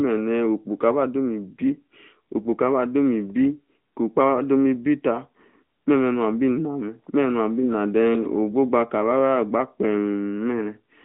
bi-benneh. okop-kaba domi be. okpo-kaba domi e-ibi. ko-okpo ado mi bi-tah. meh-meh nua bi nah meh meh-meh nuah bi nah then ogbogba kaba-ba-bah gbaah kpem menneh